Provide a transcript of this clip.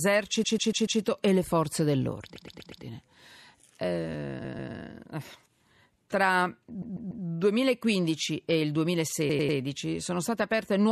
l'esercito e le forze dell'ordine. Eh, tra 2015 e il 2016 sono state aperte